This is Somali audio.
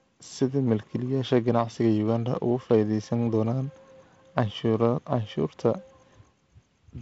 Sidee milkiilayaasha ganacsiga Uganda uga faa'iidaysan doonaan canshuurta